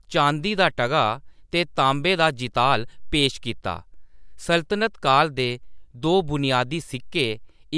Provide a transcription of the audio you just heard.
चांदी दा टगा ते तांबे दा जिताल पेश कीता-सल्तनत काल दे दो बुनियादी सिक्के,